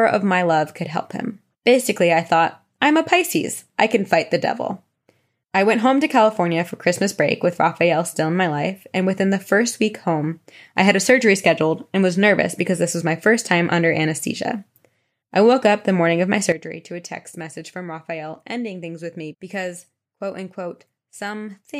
of my love could help him. Basically, I thought, I'm a Pisces. I can fight the devil. I went home to California for Christmas break with Raphael still in my life, and within the first week home, I had a surgery scheduled and was nervous because this was my first time under anesthesia. I woke up the morning of my surgery to a text message from Raphael ending things with me because, quote unquote, some